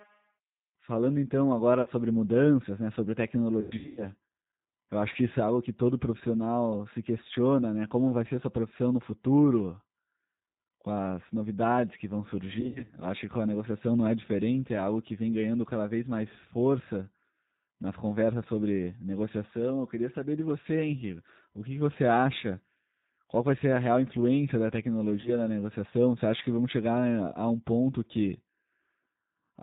Falando então agora sobre mudanças, né, sobre tecnologia, eu acho que isso é algo que todo profissional se questiona, né? Como vai ser sua profissão no futuro? Com as novidades que vão surgir. Eu acho que com a negociação não é diferente, é algo que vem ganhando cada vez mais força nas conversas sobre negociação. Eu queria saber de você, Henrique. O que você acha? Qual vai ser a real influência da tecnologia na negociação? Você acha que vamos chegar a um ponto que